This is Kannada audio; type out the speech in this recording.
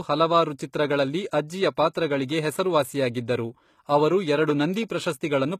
ಹಲವಾರು ಚಿತ್ರಗಳಲ್ಲಿ ಅಜ್ಜಿಯ ಪಾತ್ರಗಳಿಗೆ ಹೆಸರುವಾಸಿಯಾಗಿದ್ದರು. ಅವರು ಎರಡು ನಂದಿ ಪ್ರಶಸ್ತಿಗಳನ್ನು